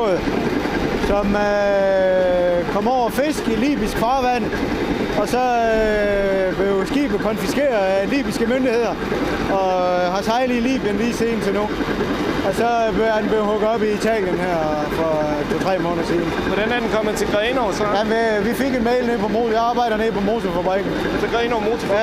som øh, kom over fisk i libysk farvand, og så øh, blev skibet konfiskeret af øh, libyske myndigheder, og øh, har sejlet i Libyen lige siden til nu. Og så blev han blev hugget op i Italien her for øh, to-tre måneder siden. Hvordan er den kommet til Greno så? Jamen, vi fik en mail ned på Motor. Jeg arbejder ned på motorfabrikken. Til Greno motorfabrikken?